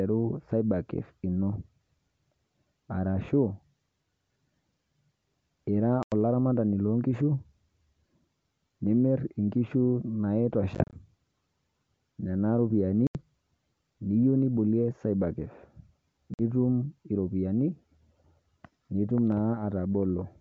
cyber cafe ino. arshu ira aolaramatani loo nkishu, nimir inkishu naitosha nena ropiyiani, niyieu nibolie cyber cage nitum iropiyiani nitum naa atabolo.